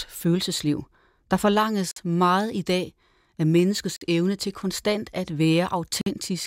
følelsesliv. Der forlanges meget i dag af menneskets evne til konstant at være autentisk